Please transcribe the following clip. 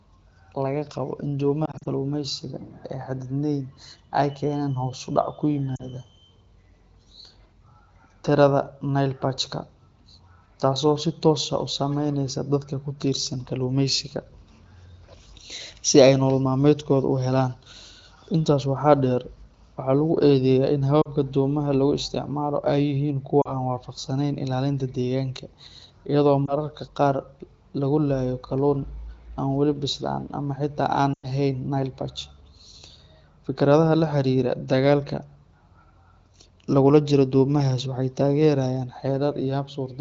laga qabo in domaha kalluumeysiga ee aan xadidneyn ay keenaan hoos u dhac ku yimaada tirada Nile Perch-ka, taasoo si toos ah u saameyneysa dadka ku tiirsan kalluumeysiga si ay nolol maalmeedkooda u helaan. Intaas waxaa dheer, waxaa lagu eedeeyaa in hababka domaha lagu isticmaalo ay yihiin kuwo aan waafaqsanayn ilaalinta deegaanka, iyadoo mararka qaar lagu laayo kalluun aan weli bislaan ama xitaa aan ahayn Nile Perch. Fikradaha la xiriira dagaalka lagula jiro domahaas waxay taageerayaan xeerar iyo habab suurtagal